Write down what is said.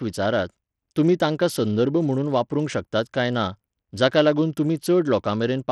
विचारात, तुमी तांकां संदर्भ म्हुणून वापरूंक शकतात काय ना, जाका लागून तुमी चड लोकांमेरेन